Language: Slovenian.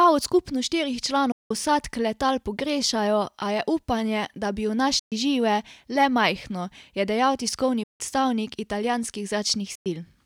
od skupno štirih članov posadk letal pogrešajo, a je upanje, da bi ju našli žive, le majhno, je dejal tiskovni predstavnik italijanskih zračnih sil.